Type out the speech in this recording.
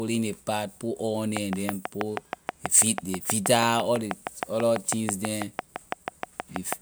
ley in ley pot put oil on ley and then put ley vi- vita all ley other things neh ley fi-